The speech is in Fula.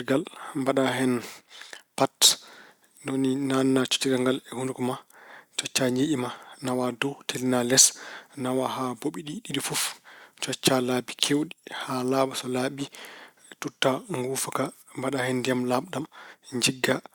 Mbaɗa hen pat, ni woni naatna coccirgal ngal e hunuko ma. Cocca ñiiƴe ma, nawa dow, tellina les, nawa haa boɓi ɗi ɗiɗi fof. Coccaa laaɓi keewɗi haa laaɓa. So laaɓi, tutta nguufa ka. Mbaɗa hen ndiyam laaɓɗam, njigga